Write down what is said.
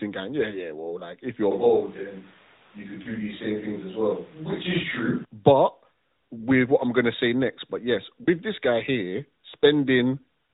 going, yeah, yeah, well, like if you're bold, then you could do these same things as well, which is true. But with what I'm gonna say next, but yes, with this guy here spending